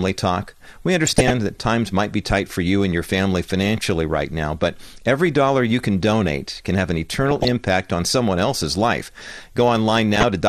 Talk? We understand that times might be tight for you and your family financially right now, but every dollar you can donate can have an eternal impact on someone else's life. Go online now to